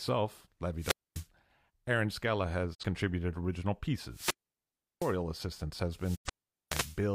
myself, Levi Erin Scala has contributed original pieces. assistance has Bill